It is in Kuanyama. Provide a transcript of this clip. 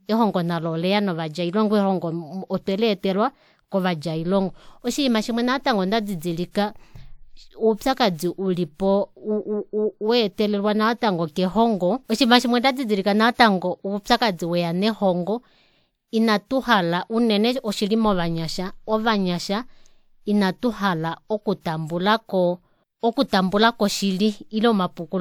elongo nalo oleya novadjailongo elongo otwe leetelwa kovadjailongo oshinima shimwe natango ndadidilika oupyakadi ulipo waetelelwa natango kelongo oshinima shimwe ndadidilika natango oupyakadi weya nelongo ina tuhala unene oshili movanyasha ovanyasha ina tuhala okutumbulako okutambulako oshili ile omapukululo